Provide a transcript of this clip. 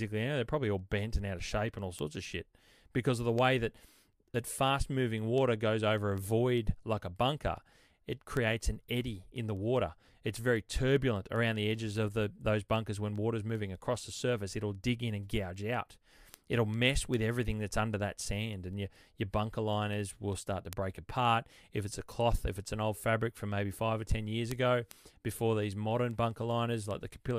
physically. They're probably all bent and out of shape and all sorts of shit because of the way that that fast moving water goes over a void like a bunker it creates an eddy in the water. It's very turbulent around the edges of the those bunkers when water's moving across the surface. It'll dig in and gouge out. It'll mess with everything that's under that sand, and your your bunker liners will start to break apart. If it's a cloth, if it's an old fabric from maybe five or ten years ago, before these modern bunker liners like the capillary